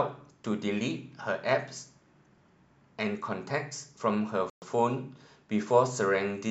to delete her apps and contacts from her phone before surrendering